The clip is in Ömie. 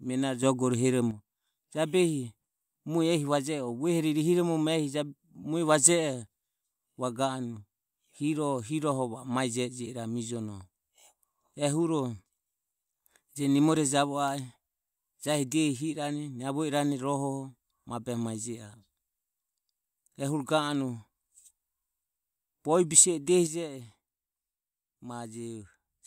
menare jogore rihiromoromo jabehi mue ehi va je oho o vuehere rihiromoromo mue va je oho ga anue hi roho ho va o mae je e jioromu nome ijono ehuro je nimore javo i e jahi diehi hi i rane niavo e rane mabehe mae je a e ehuro ga anue bovie bise e diehi je e ma je